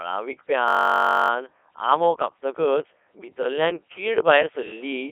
फळां विकप्यान आंबो कापतकच भितरल्यान कीड भायर सरलो